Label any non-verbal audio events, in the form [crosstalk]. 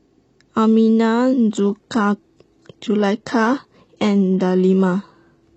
Aminah [unintelligible] Zulaikha and Delima